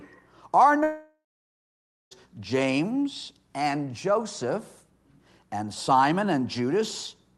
Are James and Joseph and Simon and Judas?